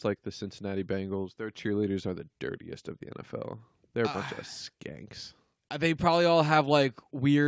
like the Cincinnati Bengals, their cheerleaders are the dirtiest of the NFL. They're a bunch uh, of skanks. Uh, they probably all have like weird